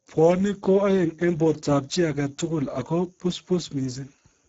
Bwonik ko oeng en bortab chii agetugul ago busbus missing